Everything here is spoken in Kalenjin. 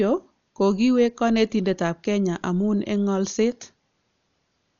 Rio; kokiwek kanetindet ab Kenya amun en ng'alset